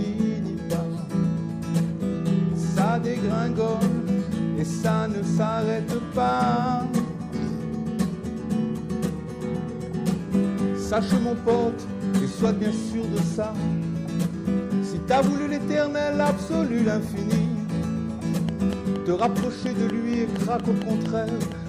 finit pas. Ça dégringole et ça ne s'arrête pas. Sache mon pote, et sois bien sûr de ça. Si t'as voulu l'éternel, absolu, l'infini, te rapprocher de lui et craque au contraire,